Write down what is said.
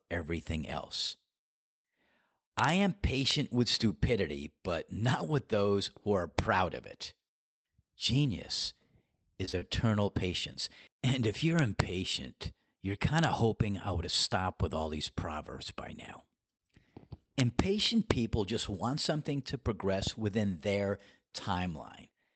everything else. I am patient with stupidity, but not with those who are proud of it. Genius is eternal patience. And if you're impatient, you're kind of hoping I would have stopped with all these proverbs by now. Impatient people just want something to progress within their timeline.